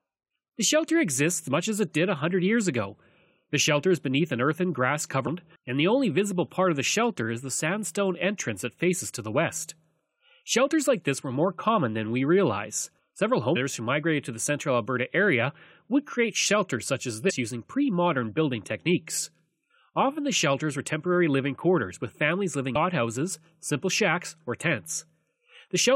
The shelter exists much as it did a hundred years ago. The shelter is beneath an earthen grass covered mound, and the only visible part of the shelter is the sandstone entrance that faces to the west. Shelters like this were more common than we realize. Several homesteaders who migrated to the central Alberta area would create shelters such as this using pre modern building techniques. Often the shelters were temporary living quarters with families living sod houses, simple shacks, or tents. The